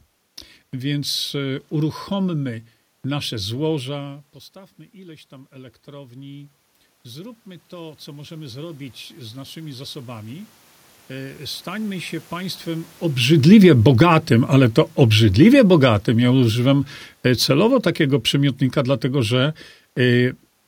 Więc y, uruchommy nasze złoża, postawmy ileś tam elektrowni, zróbmy to, co możemy zrobić z naszymi zasobami, E, stańmy się państwem obrzydliwie bogatym, ale to obrzydliwie bogatym. Ja używam e, celowo takiego przymiotnika, dlatego że e,